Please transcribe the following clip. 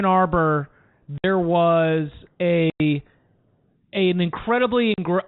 Arbor, there was a, a an incredibly